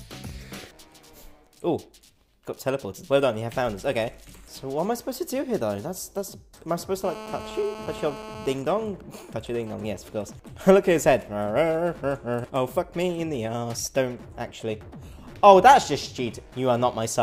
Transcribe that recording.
Oh, got teleported. Well done, you have found us. Okay. So what am I supposed to do here though? That's that's am I supposed to like touch you? Touch your ding dong? Touch your ding dong, yes, of course. Look at his head. Oh fuck me in the ass. Don't actually. Oh, that's just cheating. You are not my